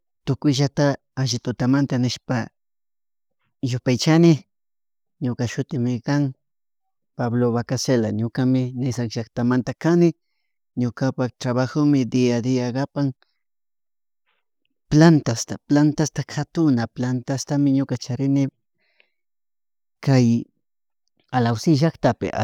Tukuyllata alli tutamanta nishpa yupaychani ñuca shutimi can Pablo Vacacela, ñukami Nizag llaktamanta kani ñukapac trabajomi dia a dia kapan plantasta plantasta katuna plantastami ñuka charini, kay Alausi llaktapi